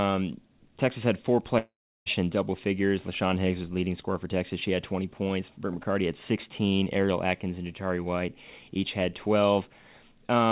Um, Texas had four players finish in double figures. Lashann Higgs was leading scorer for Texas. She had 20 points. Brooke McCarty had 16. Ariel Atkins and Jatarie White each had 12. Um,